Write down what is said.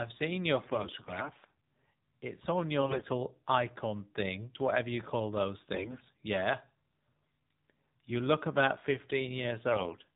I've seen your photograph. It's on your little icon thing, whatever you call those things, yeah? You look about 15 years old.